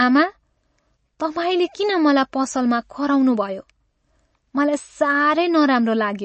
आमा! तपाईँले किन मलाई पसलमा कराउनुभयो, मलाई साह्रै नराम्रो लाग्यो।